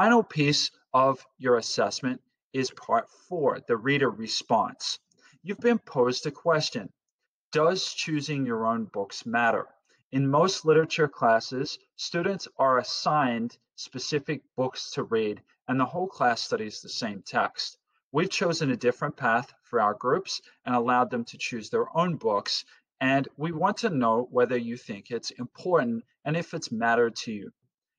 piece of your assessment is part four the reader response. You've been posed a question Does choosing your own books matter? In most literature classes, students are assigned specific books to read, and the whole class studies the same text. We've chosen a different path for our groups and allowed them to choose their own books, and we want to know whether you think it's important and if it's mattered to you.